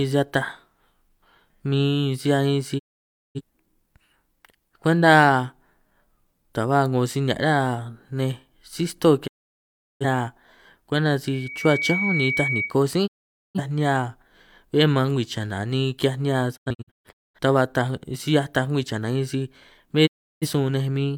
sa taj mi si ꞌhia bin, si kwenta ta ba ꞌngo si nihiaꞌ ra nej sí stoo kiꞌhiaj nihia kwenta si chuhua chiñán unj ni nitaj niko sí kiꞌhiaj nihia, bé man ngwii chana niꞌin kiꞌhiaj nihia sani ta ba taaj si ꞌhiaj taaj ngwii chana, bé sun nej min